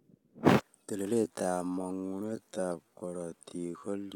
Teleletab mong'unetab korotik